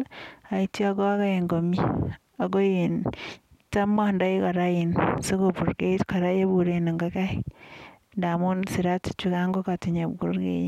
mayainichukan komie. Ago tam adei kora sikoburkeit ale iburen ingokaik nfamun suratichukan kotinyei burkeyet.